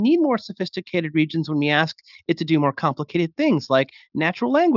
need more sophisticated regions when we ask it to do more complicated things like natural language